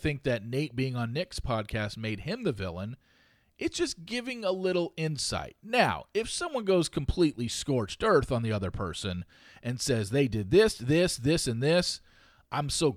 think that Nayte being on Nick's podcast made him the villain. It's just giving a little insight. Now, if someone goes completely scorched earth on the other person and says they did this, this, this, and this, I'm so